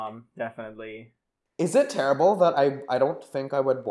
mom definitely. Is it terrible that I I don't think I would want